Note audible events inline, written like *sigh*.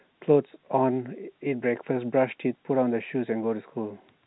clothes on *noise* eat breakfast brush teeth put on the shoes and go to school